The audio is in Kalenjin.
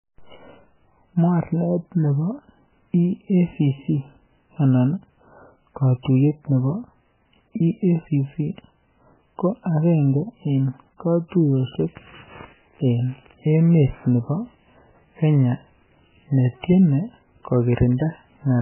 Mornet nebo EACC anan kotuyet nebo EACC ko agenge en kotuiyoshek en emet nebo Kenya netieme kokirinda